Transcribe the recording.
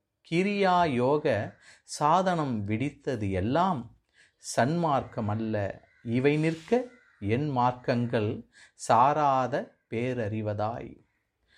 கிரியாயோக சாதனம் விடித்தது எல்லாம் சன்மார்க்கமல்ல இவை நிற்க என் மார்க்கங்கள் சாராத பேரறிவதாய்